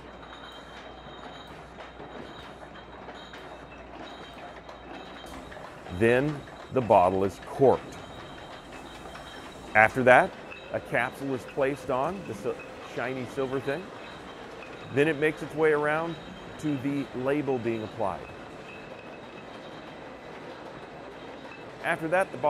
Then the bottle is corked. After that, a capsule is placed on this shiny silver thing. Then it makes its way around to the label being applied. After that, the